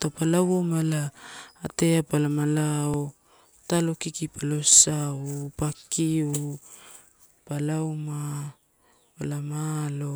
taupa lauouma ela ateai palama lao, patalo kiki palama sasau pa kikiu. Pa lau ma palama alo